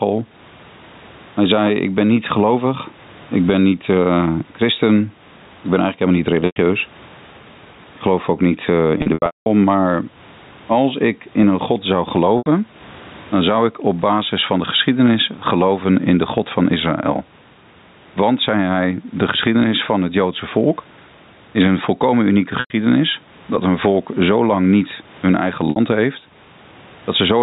school. Hij zei: Ik ben niet gelovig, ik ben niet eh, christen, ik ben eigenlijk helemaal niet religieus. Ik geloof ook niet eh, in de Bijbel, maar als ik in een God zou geloven, dan zou ik op basis van de geschiedenis geloven in de God van Israël. Want, zei hij, de geschiedenis van het Joodse volk is een volkomen unieke geschiedenis. Dat een volk zo lang niet hun eigen land heeft. Dat ze zo